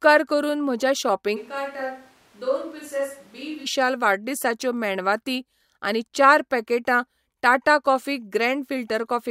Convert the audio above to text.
उपकार करून म्हज्या शॉपिंग कार्टांत दोन पिसेस बी विशाल वाडदिसाच्यो मेणवाती आनी चार पॅकेटां Tata coffee grand filter coffee